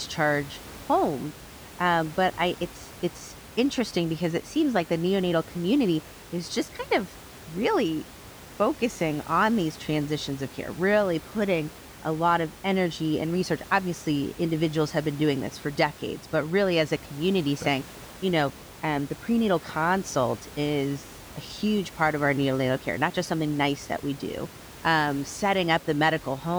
discharge home. Um, but I, it's it's interesting because it seems like the neonatal community is just kind of really focusing on these transitions of care, really putting a lot of energy and research. Obviously, individuals have been doing this for decades, but really as a community saying, you know, um, the prenatal consult is a huge part of our neonatal care, not just something nice that we do. Um, setting up the medical